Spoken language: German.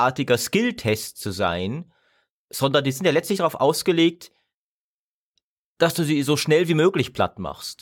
Skill-Test zu sein, sondern die sind ja letztlich darauf ausgelegt, dass du sie so schnell wie möglich platt machst.